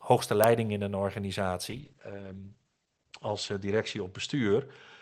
hoogste leiding in een organisatie, ehm, als directie op bestuur,